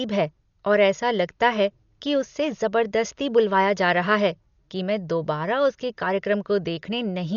है और ऐसा लगता है कि उससे जबरदस्ती बुलवाया जा रहा है कि मैं दोबारा उसके कार्यक्रम को देखने नहीं